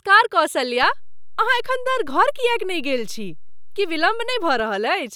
कौसल्या, अहाँ एखन धरि घर किएक नहि गेल छी? की विलम्ब नहि भऽ रहल अछि?